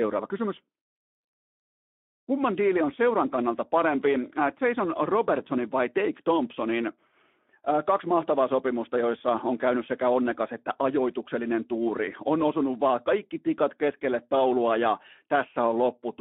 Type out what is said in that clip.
Seuraava kysymys. Kumman diili on seuran kannalta parempi, äh, Jason Robertsonin vai Take Thompsonin? Kaksi mahtavaa sopimusta, joissa on käynyt sekä onnekas että ajoituksellinen tuuri. On osunut vaan kaikki tikat keskelle taulua ja tässä on lopputulos.